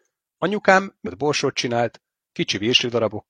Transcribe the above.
Anyukám borsót csinált, kicsi virslidarabokkal,